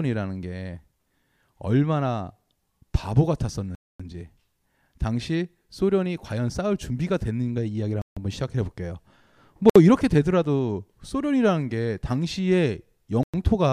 게 얼마나 바보 같았었는지 당시 소련이 과연 싸울 준비가 됐는가 의 이야기를 한번 시작해 볼게요. 뭐 이렇게 되더라도 소련이라는 게 당시에 영토가